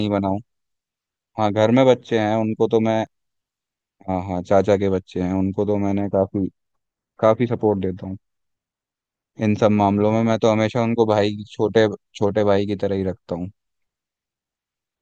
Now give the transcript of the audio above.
नहीं बना हूँ हाँ घर में बच्चे हैं उनको तो मैं हाँ हाँ चाचा के बच्चे हैं उनको तो मैंने काफी काफी सपोर्ट देता हूँ इन सब मामलों में मैं तो हमेशा उनको भाई छोटे छोटे भाई की तरह ही रखता हूँ